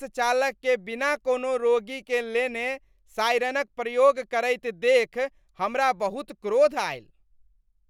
चालककेँ बिना कोनो रोगीकेँ लेने सायरनक प्रयोग करैत देखि हमरा बहुत क्रोध आयल।